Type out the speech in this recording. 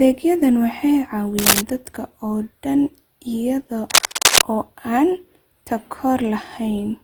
Adeegyadani waxay caawiyaan dadka oo dhan iyada oo aan takoor lahayn.